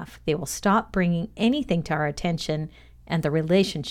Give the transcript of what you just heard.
they will stop bringing anything to our attention and the relationship